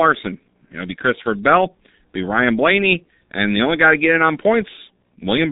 Larson. It'll be Christopher Bell. It'll be Ryan Blaney. And the only guy to get in on points, William